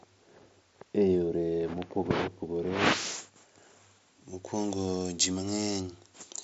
e yore mopogore opogore, mokuongo jii mang'eny